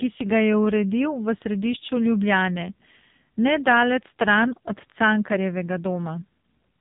ki si ga je uredil v središču Ljubljane, nedaleč stran od Cankarjevega doma.